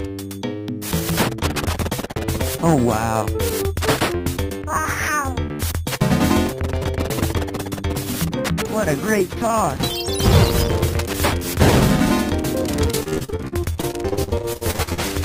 Oh wow. What a great talk.